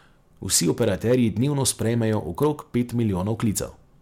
Vsi operaterji dnevno sprejmejo okrog pet milijonov klicev.